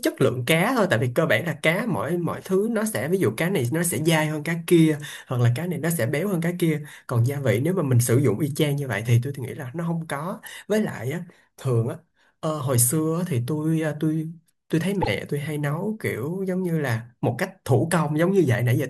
chất lượng cá thôi tại vì cơ bản là cá mỗi mọi thứ nó sẽ ví dụ cá này nó sẽ dai hơn cá kia hoặc là cá này nó sẽ béo hơn cá kia còn gia vị nếu mà mình sử dụng y chang như vậy thì tôi thì nghĩ là nó không có với lại á thường á ờ, hồi xưa á thì tôi ờ, tôi tôi thấy mẹ tôi hay nấu kiểu giống như là một cách thủ công giống như vậy nãy giờ